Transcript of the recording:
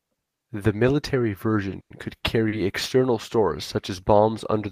The military version could carry external stores such as bombs under